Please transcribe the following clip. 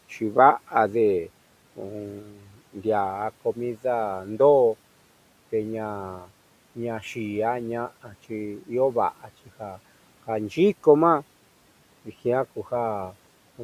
xiiva'ade ndiaá comida ndo'o te ñaa ñaa yi'ia ña'a xi io vaá xi ja nyiiko jiaa kuja